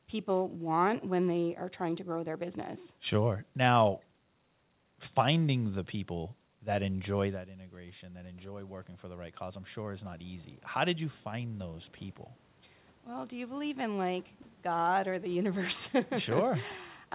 people want when they are trying to grow their business. Sure. Now, finding the people that enjoy that integration, that enjoy working for the right cause, I'm sure is not easy. How did you find those people? Well, do you believe in like God or the universe? sure.